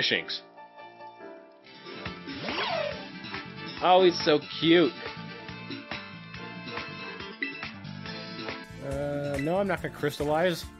Shinx. Oh, he's so cute. Uh, no, I'm not gonna crystallize.